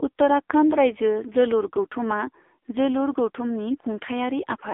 उत्तराखन्ड रायजो जोलुर गौथुमा जोलुर गौथुमनि खुंथायारि आफाद।